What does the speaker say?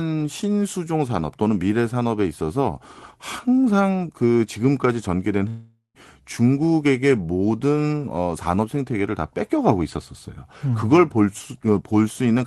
신수종 산업 또는 미래 산업에 있어서 항상 그 지금까지 전개된 중국에게 모든 어 산업 생태계를 다 뺏겨가고 있었었어요. 음. 그걸 볼수볼수 어, 볼수 있는